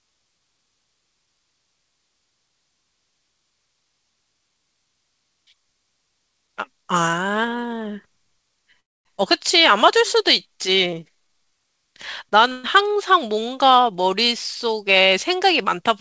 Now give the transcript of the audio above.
아, 아. 어, 그치. 안 맞을 수도 있지. 나는 항상 뭔가 머릿속에 생각이 많다